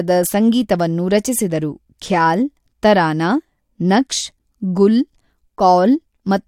ಸಂಗೀತವನ್ನು ರಚಿಸಿದರು: ಖ್ಯಾಲ್, ತರಾನಾ, ನಕ್ಷ್, ಗುಲ್, ಕೌಲ್ ಮತ್ತು